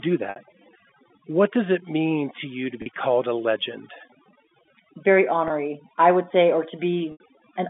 do that. What does it mean to you to be called a legend? Very honorary, I would say, or to be an